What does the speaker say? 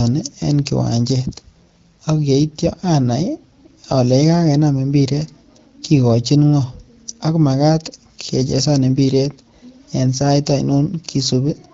en kiwanjet ak yeityo anai olee yekakenam mbiret kikochin ng'oo ak makaat kechesan mbiret en saiit ainon kisibii